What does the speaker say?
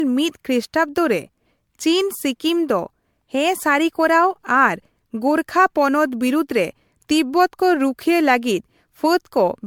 ᱢᱤᱛ ᱠᱷᱤᱥᱴᱟᱵᱫᱚᱨᱮ, ᱪᱤᱱ ᱥᱤᱠᱤᱢ ᱫᱚ ᱦᱮᱸ ᱥᱟᱹᱨᱤ ᱠᱚᱨᱟᱣ ᱟᱨ ᱜᱳᱨᱠᱷᱟ ᱯᱚᱱᱚᱛ ᱵᱤᱨᱩᱫᱷᱨᱮ ᱛᱤᱵᱵᱚᱛ ᱠᱚ ᱨᱩᱠᱷᱭᱟᱹᱭ ᱞᱟᱹᱜᱤᱫ ᱯᱷᱟᱹᱫ ᱠᱚ